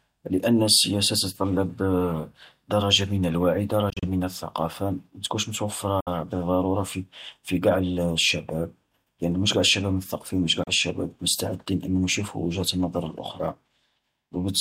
لأن السياسة تتطلب درجة من الوعي درجة من الثقافة، ماتكونش متوفرة بالضرورة في قع الشباب. يعني مش قع الشباب متثقفين، مش قع الشباب مستعدين أنو يشوفو وجهة النظر الأخرى. و